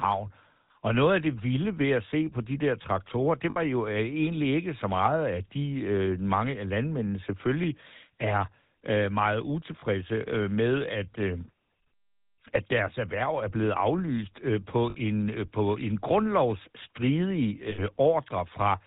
Og noget af det vilde ved at se på de der traktorer, det var jo øh, egentlig ikke så meget, at de øh, mange af landmændene selvfølgelig er øh, meget utilfredse øh, med, at... Øh, at deres erhverv er blevet aflyst øh, på, en, øh, på en grundlovsstridig øh, ordre fra